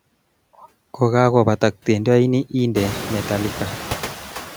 Kokakobata tiendo ni indenee Metallica